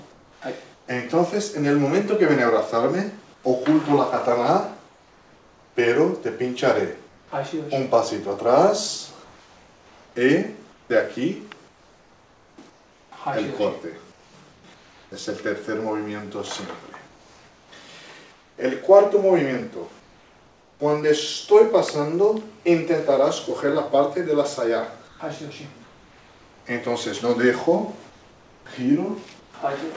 entonces, en el momento que viene a abrazarme, oculto la katana, pero te pincharé. Un pasito atrás y de aquí el corte. Es el tercer movimiento siempre. El cuarto movimiento. Cuando estoy pasando, intentarás coger la parte de la saya. Entonces, no dejo, giro,